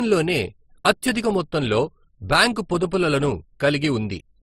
దేశంలోనే అత్యధిక మొత్తంలో బ్యాంకు పొదుపులలను కలిగి ఉంది